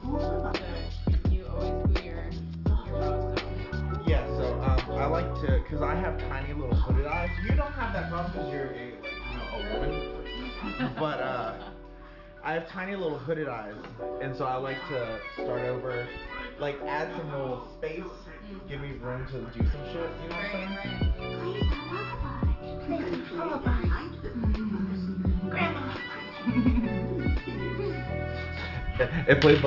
I like to, because I have tiny little hooded eyes. You don't have that problem because you're a, you know, a woman. but uh, I have tiny little hooded eyes, and so I like to start over, like add some little space, give me room to do some shit. You know what I'm saying? it plays the